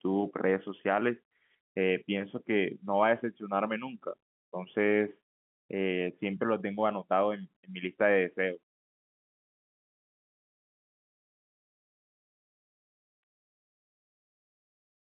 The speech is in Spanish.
YouTube, redes sociales, eh, pienso que no va a decepcionarme nunca. Entonces, eh, siempre lo tengo anotado en en mi lista de deseos.